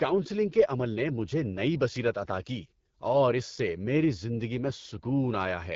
Counselling کے عمل نے مجھے نئی بصیرت عطا کی اور اس سے میری زندگی میں سکون آیا ہے۔